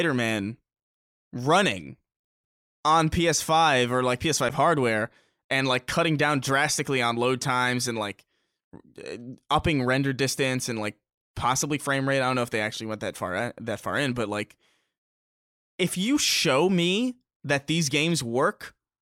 Man running on PS5 or like PS5 hardware and like cutting down drastically on load times and like uh, upping render distance and like possibly frame rate. I don't know if they actually went that far uh, that far in, but like if you show me that these games work